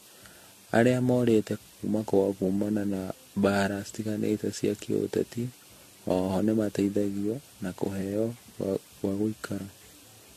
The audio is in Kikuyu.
nakĩ.Arĩa morĩte kuma kwao kumana na mbara citiganĩte cia kĩũteti,o ho nĩmateithagio kũheo gwa gũikara.